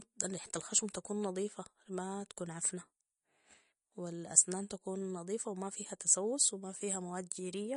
ريحة الخشم تكون نضيفه ما تكون عفنه والأسنان تكون نضيفه ومافيها تسوس و ما فيها مواد جيرية